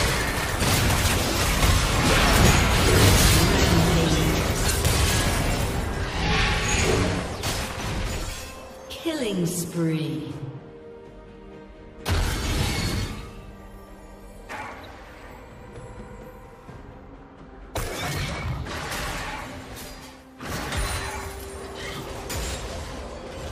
spree.